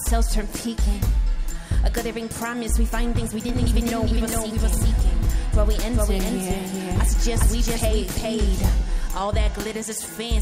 ourselves from peeking. A glittering promise, we find things we didn't even know we were seeking before we enter here, I suggest we pay heed. All that glitters is